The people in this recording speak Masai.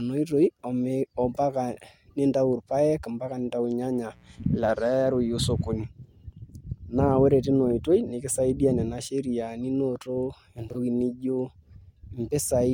nena oitoi ompaka nintau irpaek ompaka nintau ilnyanya letaa eyayu osokoni naa ore tina oitoi nikisaidia nena sheriani neeku entoki nijo mpisai